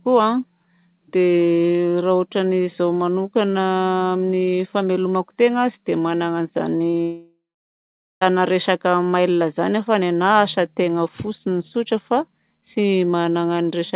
koa dia raha ohatra an'izaho manokana amin'ny famelomako tegna. Tsy dia manana an'izany fampiasana resaka mail zany aho fa nena asa tegna fotsiny tsotra fa tsy magnano resaka